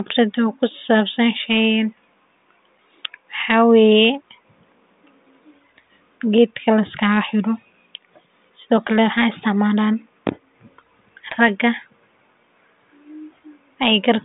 qebrad oo kusabsan sheygan sithokale waxaa isticmalan raga aya garka